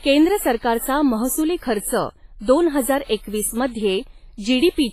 केंद्र सरकारचा महसुली खर्च दोन हजार एकवीस मध्ये जीडीपीच्या